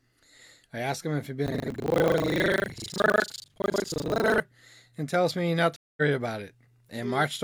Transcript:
I ask him if he's been a good boy all year. He smirks, points to the letter, and tells me not worry about it, and hmm. marched